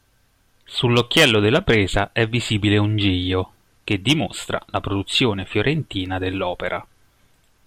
Sull'occhiello della presa è visibile un giglio, che dimostra la produzione fiorentina dell'opera.